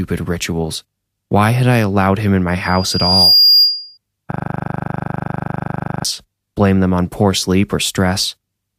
rituals? Why had I allowed him in my house at all? I thoughts, blame them on poor sleep or stress,